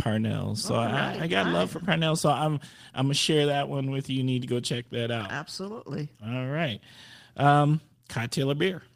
Parnell. So right, I, I, got right. love for Parnell. So I'm I'm gonna share that one with you. You need to go check that out. Absolutely. All right. Um, cocktail or beer?